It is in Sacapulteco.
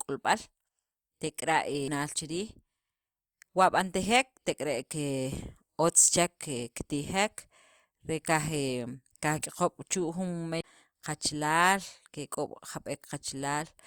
k'olb'al, tek'ara' he rikunal chi riij, wa b'antajek tek'ere' he otz chek kitijek, re kaj e kajk'yoqob' chu' jun qachalaal kek'ob' jab'ek qachalaal,